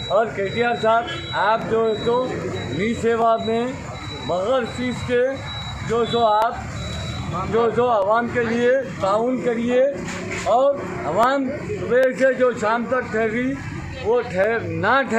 और के T R साहब आप जो है तो नी सेवा में मगर फीस के जो सो आप जो जो आवाम के लिए ताउन करिए और आवाम सुबह से जो शाम तक ठहरी वो ठहर ना